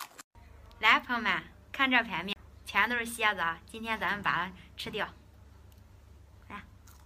来，朋友们，看这牌面，全都是蝎子啊！今天咱们把它吃掉。